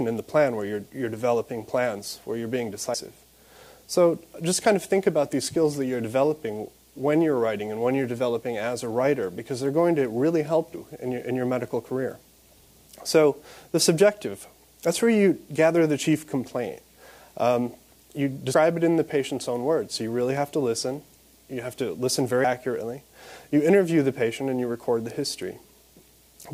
in the plan where you're, you're developing plans, where you're being decisive. So just kind of think about these skills that you're developing when you're writing and when you're developing as a writer, because they're going to really help you in your, in your medical career. So the subjective, that's where you gather the chief complaint. Um, you describe it in the patient's own words, so you really have to listen. You have to listen very accurately. You interview the patient and you record the history.